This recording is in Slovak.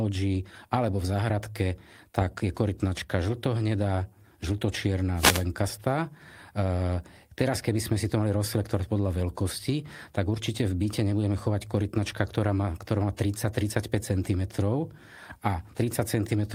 loďi alebo v záhradke, tak je korytnačka žltohnedá, žltočierna, zelenkastá. E, teraz, keby sme si to mali rozselektovať podľa veľkosti, tak určite v byte nebudeme chovať korytnačka, ktorá má, ktorá má 30-35 cm a 30 cm